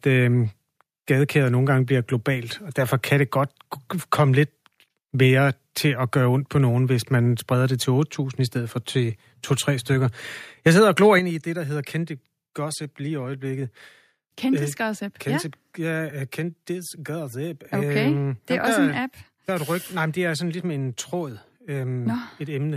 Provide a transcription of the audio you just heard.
øh, gadekæret nogle gange bliver globalt, og derfor kan det godt komme lidt mere til at gøre ondt på nogen, hvis man spreder det til 8.000 i stedet for til 2-3 stykker. Jeg sidder og glor ind i det, der hedder kendte gossip lige i øjeblikket. Kendtis øh, gossip, kendte, ja. Ja, kendtis gossip. Okay, øhm, det er også en app. Der er et ryg... Nej, men det er sådan med en tråd, øhm, et emne.